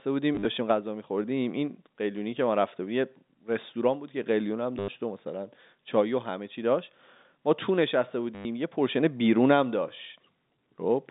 بودیم داشتیم غذا میخوردیم این قلیونی که ما رفته بود یه رستوران بود که قلیون هم داشت و مثلا چای و همه چی داشت ما تو نشسته بودیم یه پرشن بیرون هم داشت رو خب،